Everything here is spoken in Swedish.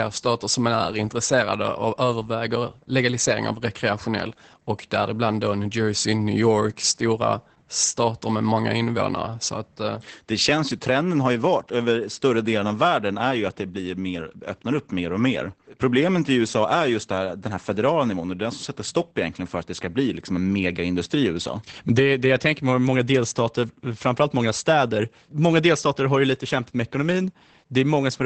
stater som är intresserade och överväger legalisering av rekreationell och däribland då New Jersey, New York, stora stater med många invånare. Så att, eh... Det känns ju, trenden har ju varit över större delen av världen är ju att det blir mer, öppnar upp mer och mer. Problemet i USA är just där, den här federala nivån och den som sätter stopp egentligen för att det ska bli liksom en megaindustri i USA. Det, det jag tänker på är många delstater, framförallt många städer, många delstater har ju lite kämpat med ekonomin. Det är många som